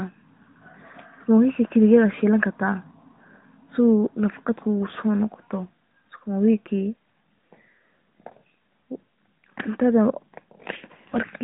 nafaqada ayuu soo celiya,